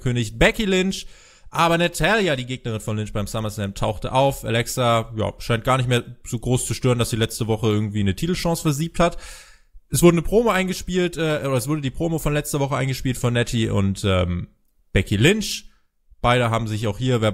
angekündigt Becky Lynch. Aber Natalia, die Gegnerin von Lynch beim SummerSlam, tauchte auf. Alexa, ja, scheint gar nicht mehr so groß zu stören, dass sie letzte Woche irgendwie eine Titelchance versiebt hat es wurde eine Promo eingespielt, äh, oder es wurde die Promo von letzter Woche eingespielt von Nettie und ähm, Becky Lynch. Beide haben sich auch hier